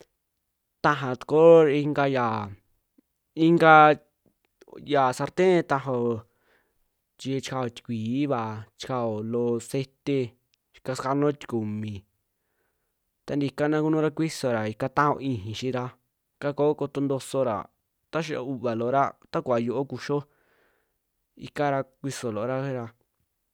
tajatukuo ikaa yaa ikaa ya sarten kajaao chii kikaao tikuiiva chikaoo loo ceite ika sakanao tikuumi, tanti ika nakunura kuisoora ika tajao ixii xiira, ika ko'o kotontosoora ta xaa u'uva loora ta kuva yu'uo kuxio ikara kuisoo lora ra.